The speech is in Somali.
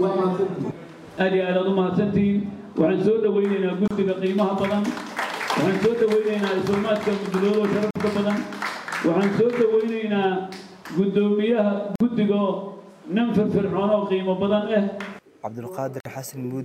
waa mahadsantihin aad iyo aad aad u mahadsantihiin waxaan soo dhowaynaynaa guddiga qiimaha badan waxaan soo dawaynaynaa islamaadka mudulodo sharafka badan waxaan soo dawaynaynaa guddoomiyaha guddiga nin firfircoon oo qiimo badan ah cabdulqaadir xasan